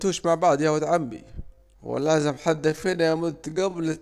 منموتوشوا مع بعض يا واد عمي، هو لازم حد فينا يموت جبل